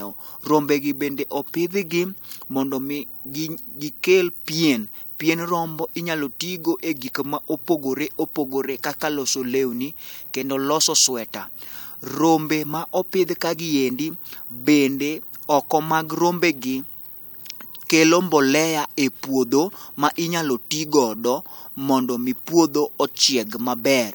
Rombegi bende opidhgi mondo mi gikel pien, pien rombo inyalo ti go e gik ma opogore opogore kaka loso lewni, kendo loso sweta. Rombe ma opidh ka gi endi bende, oko mag rombegi, kelo mbolea e puodho ma inyalo ti godo mondo omi puodho ochieg maber.